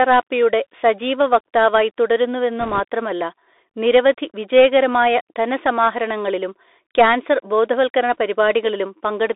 തെറാപ്പിയുടെ സജീവ വക്താവായി തുടരുന്നുവെന്നു മാത്രമല്ല നിരവധി വിജയകരമായ ധനസമാഹരണങ്ങളിലും ക്യാൻസർ ബോധവൽക്കരണ പരിപാടികളിലും